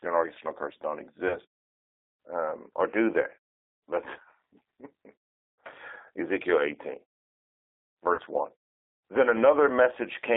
Generational curses don't exist. Um, or do they? Let's Ezekiel 18 verse 1. Then another message